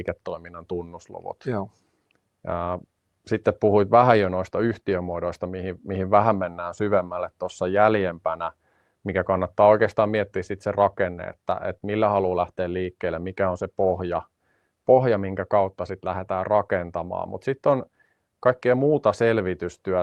liiketoiminnan tunnusluvut. Joo. Ja, sitten puhuit vähän jo noista yhtiömuodoista, mihin, mihin vähän mennään syvemmälle tuossa jäljempänä, mikä kannattaa oikeastaan miettiä sitten se rakenne, että, että millä haluaa lähteä liikkeelle, mikä on se pohja, pohja minkä kautta sitten lähdetään rakentamaan. Mutta sitten on kaikkea muuta selvitystyötä